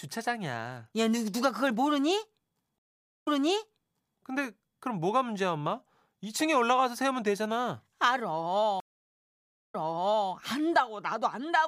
주차장이야 야 누, 누가 그걸 모르니? 근데 그럼 뭐가 문제야 엄마? 2층에 올라가서 세우면 되잖아 알어. 안다고 나도